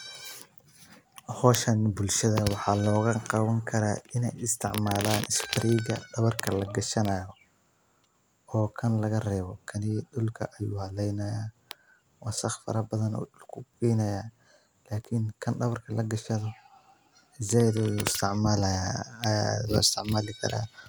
hooshan bulshada waxaa logaa qaban karaa inay isticmaalaan isbiriiga dhabarka lagashanayo oo kan lagareebo. Kanii dhulka ayo waa leynaya waad sax farabadan u dhulku u kiinayaa laakiin kan dhabar lagashado isagoo isticmaalaya ayaa isticmaali karaa